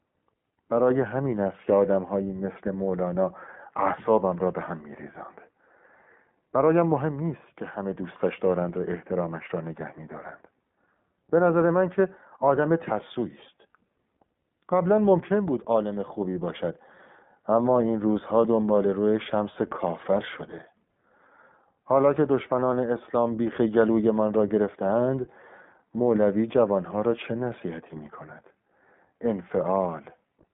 برای همین است که آدمهایی مثل مولانا اعصابم را به هم می ریزند برایم مهم نیست که همه دوستش دارند و احترامش را نگه می به نظر من که آدم ترسویی است. قبلا ممکن بود عالم خوبی باشد اما این روزها دنبال روی شمس کافر شده. حالا که دشمنان اسلام بیخ گلوی من را گرفتند مولوی جوانها را چه نصیحتی می کند؟ انفعال،